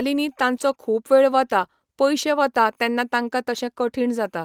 तांचो खूब वेळ वता पयशें वता तेन्ना तांकां तशें कठीन जाता